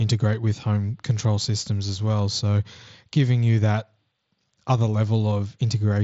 integrate with home control systems as well. So, giving you that other level of integration